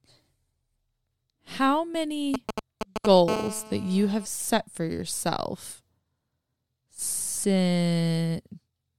How many goals that you have set for yourself since